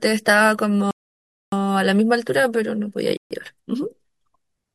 estaba como a la misma altura, pero no podía llegar. Ujú,